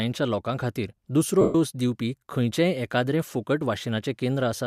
पिरायेच्या लोकांखातीर, दुसरो डोस दिवपी, खंयचेंय एखाद्रें फुकट वाशिनाचें केंद्र आसा?